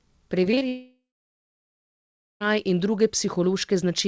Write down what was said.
Preverijo značaj in druge psihološke